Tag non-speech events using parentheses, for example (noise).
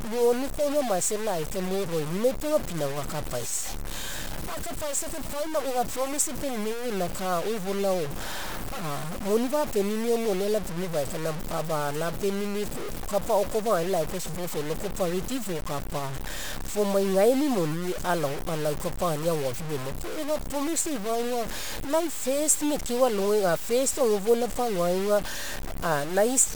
moni koa e'emaisai lai kaimo egoinimai puo ega pinauga akapaisa. Akapaisa kai pau namo ega promise epenimai einaka oi folao (hesitation) moni fapenimii aga moni alapenimii afaekaina, afalapenimii kapa agao koa lau fagauai lai (unintelligible) folao fokapa fomai gae emi moni alaukapagainia agoafia eoma puo ega promise eifa aga laii first mekeo alogai, first ogofoina paguagai alogai aga laii